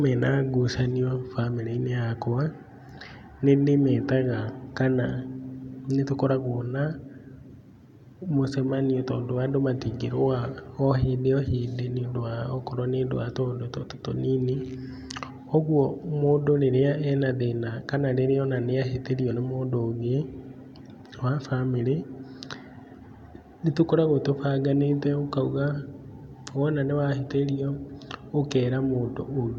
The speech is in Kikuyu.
mena ngucanio bamĩri-inĩ yakwa nĩ ndĩmetaga kana nĩ tukoragwo na mũcemanio tondũ andũ matingĩrũa o hĩndĩ o hĩndĩ okorwo nĩ ũndũ wa tũũndũ tũtũ tũnini. Ũguo mũndũ rĩrĩa ena thĩna kana rĩrĩa ona nĩahĩtĩrio nĩ mũndũ ũngĩ wa bamĩrĩ nĩ tũkoragwo tũbanganĩte ukauga wona nĩ wahĩtĩrio ũkera mũndũ ũngĩ